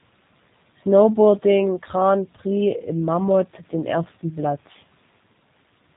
Snowboarding Grand Prix im Mammoth den ersten Platz.